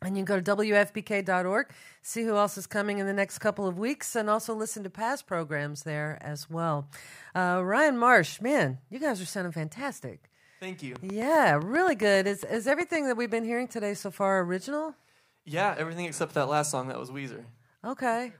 And you can go to WFPK.org, see who else is coming in the next couple of weeks, and also listen to past programs there as well. Uh, Ryan Marsh, man, you guys are sounding fantastic. Thank you. Yeah, really good. Is, is everything that we've been hearing today so far original? Yeah, everything except that last song that was Weezer. Okay,